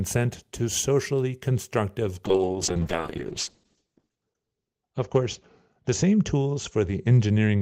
consent to socially constructive goals and values. Of course, the same tools for the engineering